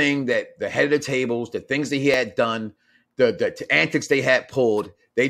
that the head of the tables, the things that he had done, the, the antics they had pulled, they